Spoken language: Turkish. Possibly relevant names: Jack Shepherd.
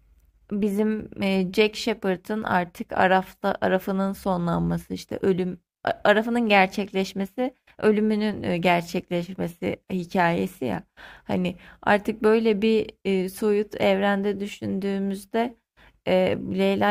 bizim e, Jack Shepherd'ın artık Araf'ta Araf'ının sonlanması işte ölüm A- Araf'ının gerçekleşmesi ölümünün e, gerçekleşmesi hikayesi ya hani artık böyle bir e, soyut evrende düşündüğümüzde e, Leyla